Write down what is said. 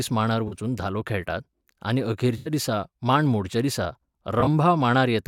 दीस मांडार वचून धालो खेळटात आनी अखेरच्या दिसा, मांड मोडच्या दिसा, रंभा मांडार येतात